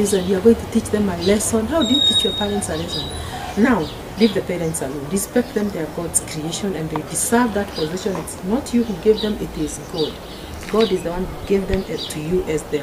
and we are going to teach them a lesson. How do you teach your parents a lesson? Now, leave the parents alone. Respect them, they are God's creation and they deserve that position. It's not you who gave them, it is God. God is the one who gave them eh, to you as their